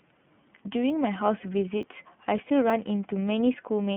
during my house visits I still run into many schoolmates